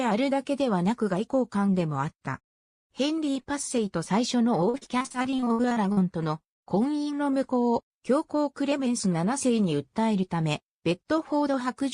あるだけではなく外交官でもあった。ヘンリー・パッセイと最初の王妃キャサリン・オブ・アラゴンとの婚姻の無効を教皇クレメンス7世に訴えるため、ベッドフォードハク・ジ